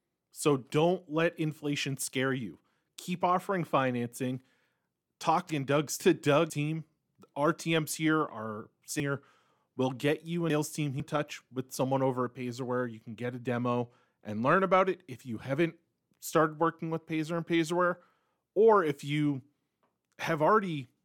So don't let inflation scare you. Keep offering financing. Talk to Doug and Doug's team. Our TMs here, our sales team here, will get you in touch with someone over at Payzerware. You can get a demo and learn about it if you haven't started working with Payzer and Payzerware, or if you have already